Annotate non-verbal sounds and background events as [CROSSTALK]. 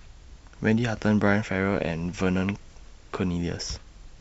Wendy Hutton Brian Farrell and Vernon Cornelius [NOISE]